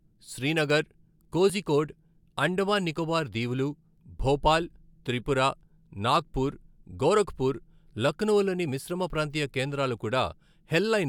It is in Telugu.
శ్రీనగర్, కోజికోడ్, అండమాన్ నికోబార్ దీవులు, భోపాల్, త్రిపుర, నాగ్పుర్, గోరఖ్పూర్, లఖ్నవూలోని మిశ్రమ ప్రాంతీయ కేంద్రాలు కూడా హెల్లైన్లో